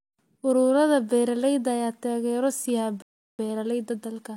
Ururada beeralayda ayaa taageero siiya beeralayda dalka.